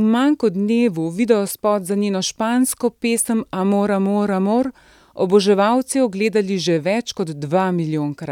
manj kot dnevu videospot za njeno špansko pesem Amor, amor, amor oboževalci ogledali že več kot dvamilijonkrat.